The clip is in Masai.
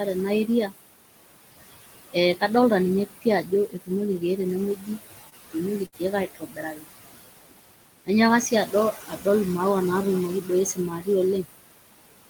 tena area kadolita ninye pii ajo etunoki irkeek teneweji etunoki irkeek aitobiraki. Anaaka sii adol maua natuunoki simati oleng'.